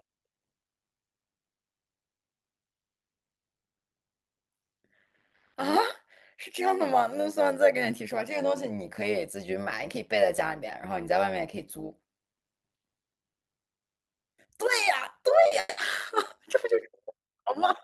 啊，是这样的吗？那算了，再给你提示吧。这个东西你可以自己买，你可以备在家里面，然后你在外面也可以租。对呀，这不就是好吗？